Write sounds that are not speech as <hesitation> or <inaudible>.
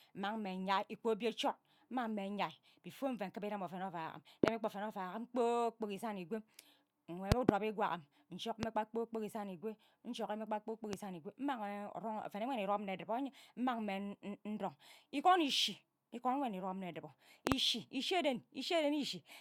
nmang mme nyai ikwo obie chod mmang mme nyai before nve ngim ba irem oven ovak nremi gba oven ovak agim kpe kpakpok isan ikwe nrem idom ikwa agini njok mme kpa kper kpok isan ikwe njoki mme kpor kpok isan ikwe nmang ghe oven enwe ndie irom nne edibo nye mmang mme <hesitation> ndong igan ishi igon nwo nni irom nne edibo ishi ishi den ishi ren ishi